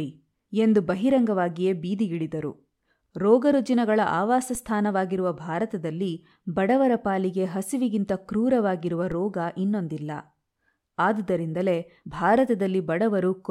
ಎಂದು ಬಹಿರಂಗವಾಗಿಯೇ ಬೀದಿಗಿಳಿದರು ರೋಗರುಜಿನಗಳ ಆವಾಸ ಸ್ಥಾನವಾಗಿರುವ ಭಾರತದಲ್ಲಿ ಬಡವರ ಪಾಲಿಗೆ ಹಸಿವಿಗಿಂತ ಕ್ರೂರವಾಗಿರುವ ರೋಗ ಇನ್ನೊಂದಿಲ್ಲ ಆದುದರಿಂದಲೇ ಭಾರತದಲ್ಲಿ ಬಡವರು